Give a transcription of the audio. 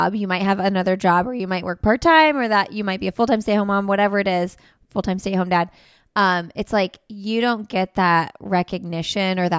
you might have another job or you might work part-time or that you might be a full-time home mom, whatever it is, stay stay-at-home dad. Um, it's like you don't get that recognition or that